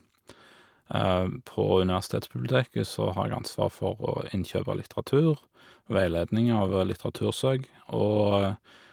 På Universitetsbiblioteket så har jeg ansvar for å innkjøp av litteratur, veiledning av litteratursøk, og jeg